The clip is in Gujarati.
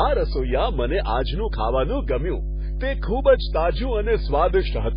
રસોઇયા, મને આજનું ખાવાનું ગમ્યું. તે ખૂબ જ તાજું અને સ્વાદિષ્ટ હતું.